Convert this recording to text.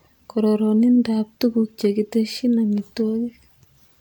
Kororonindab tuguk chekitesyin amitwogik